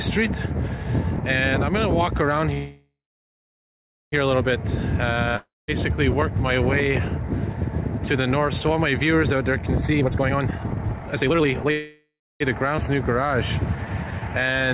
Street. And I'm going to walk around here a little bit, uh, basically work my way to the north so all my viewers out there can see what's going on as they literally lay the groundwork this new garage. And